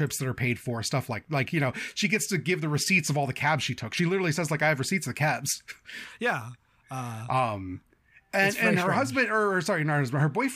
trips that are paid for, stuff like, like you know, she gets to give the receipts of all the cabs she took. She literally says like, "I have receipts of the cabs." Yeah. Uh, um, and and her husband or, or, sorry not her husband her boyfriend